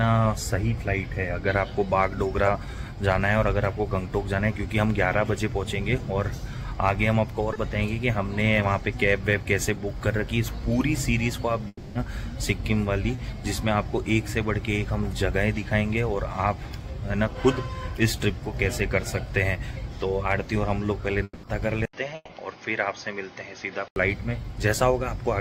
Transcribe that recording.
ना सही फ़्लाइट है अगर आपको बाग डोगरा जाना है और अगर आपको गंगटोक जाना है क्योंकि हम 11 बजे पहुँचेंगे और आगे हम आपको और बताएंगे कि हमने वहाँ पे कैब वैब कैसे बुक कर रखी इस पूरी सीरीज़ को आप सिक्किम वाली जिसमें आपको एक से बढ़ के एक हम जगहें दिखाएंगे और आप है ना खुद इस ट्रिप को कैसे कर सकते हैं तो आरती और हम लोग पहले नाश्ता कर लेते हैं और फिर आपसे मिलते हैं सीधा फ्लाइट में जैसा होगा आपको